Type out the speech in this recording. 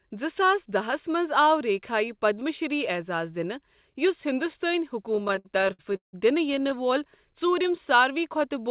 زٕ ساس داہس منٛز آو ریکھایہ پَدمہٕ شِری عیزاز دِنہٕ، یُس ہِنٛدُستٲنۍ حُکوٗمت طرفہٕ دِنہٕ یِنہٕ وول ژوُرِم سارِوٕے کھۄتہٕ